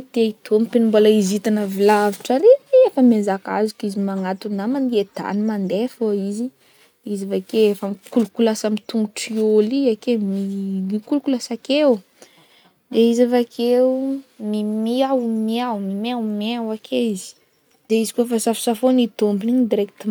tea i tompony mbola izy hitany avy lavitra ary, efa miazakazaka izy magnato namagny etahy mande fô izy, izy avake efa mikolikolasy amy tongotr'i olo i ake mi- mikolikolasy akeo, de izy avekeo mimiao miao mimeo meo ake izy, de izy kô efa safosafoign'i tompony igny direct